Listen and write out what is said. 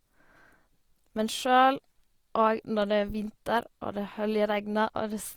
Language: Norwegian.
Men sjøl òg når det er vinter, og det høljregner, og det